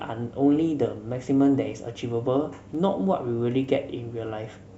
are only the maximum that is achievable not what you really get in real life